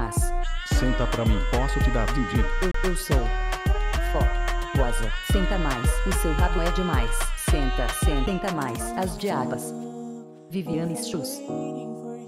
mais. Senta pra mim, posso te dar din-din? Eu sou fofosa. Senta mais, o seu rabo é demais. Senta, senta, senta mais. As diabas. Viviane Schuss.